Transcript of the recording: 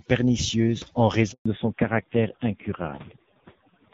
pernicieuse en raison de son caractère incurable.